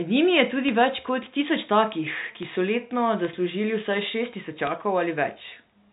Med njimi je tudi več kot tisoč takih, ki so letno zaslužili vsaj šest tisočakov ali več.